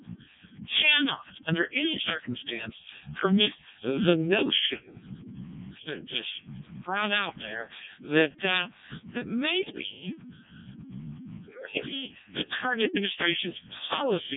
cannot under any circumstance permit the notion to, to sprout out there that uh, that maybe maybe the current administration's policies